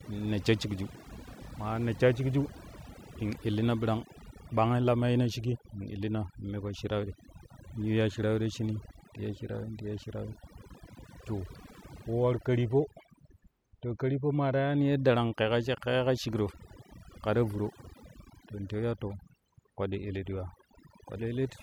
In nessho shikju maa nesshaa shikju in illina ɓorang ɓang la meena shiji in illina in me po shrawi in yiu ya shrawi ta shinii, ti ya shirawi ti ya shirawi ta we war karyippo, karyippt maa ta yaani ye darang kɛga ye kɛga shigro ke ta vuro ta in tewi ya to koɗɗi ilit yuwaa koɗɗi ilit